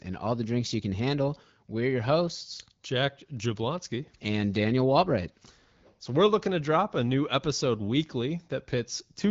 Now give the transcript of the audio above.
and all the drinks you can handle. We're your hosts, Jack Jablonski and Daniel Walbright. So, we're looking to drop a new episode weekly that pits two